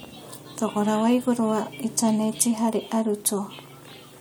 Thogora waigũrũ wa itaneti harĩ arutwo.